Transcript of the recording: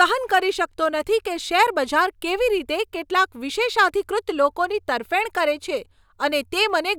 સહન કરી શકતો નથી કે શેરબજાર કેવી રીતે કેટલાક વિશેષાધિકૃત લોકોની તરફેણ કરે છે અને તે મને